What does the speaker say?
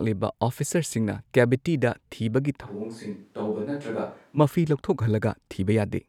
ꯉꯥꯛꯂꯤꯕ ꯑꯣꯐꯤꯁꯔꯁꯤꯡꯅ ꯀꯦꯚꯤꯇꯤꯗ ꯊꯤꯕꯒꯤ ꯊꯧꯑꯣꯡꯁꯤꯡ ꯇꯧꯕ ꯅꯠꯇ꯭ꯔꯒ ꯃꯐꯤ ꯂꯧꯊꯣꯛꯍꯜꯂꯒ ꯊꯤꯕ ꯌꯥꯗꯦ꯫